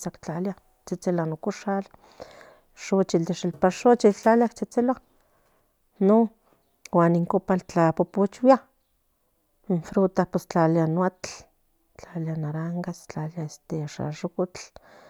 tsetselua in mesa non guan copal popochguial in fruta tlalia naraja